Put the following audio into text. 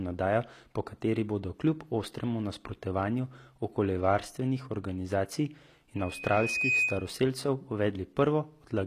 zakonodajo, po kateri bodo, kljub ostremu nasprotovanju okoljevarstvenih organizacij in avstralskih staroselcev, uvedli prvo